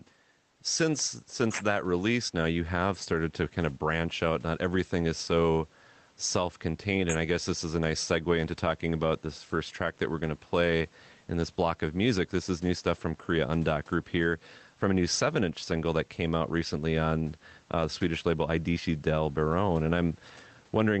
since since that release now you have started to kind of branch out not everything is so self contained. And I guess this is a nice segue into talking about this first track that we're going to play in this block of music. This is new stuff from Korea Undok Group here from a new seven inch single that came out recently on uh, the Swedish label I Dischi Del Barone. And I'm wondering,